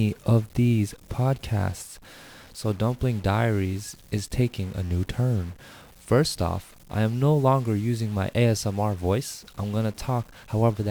of these podcasts. So, Dumpling Diaries is taking a new turn. First off, I am no longer using my ASMR voice. I'm going to talk however the